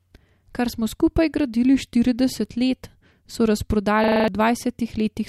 Kar smo skupaj gradili štirideset let, so razprodali v dvajsetih letih